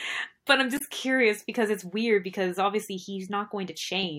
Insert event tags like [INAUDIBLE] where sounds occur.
[LAUGHS] but I'm just curious because it's weird because obviously he's not going to change.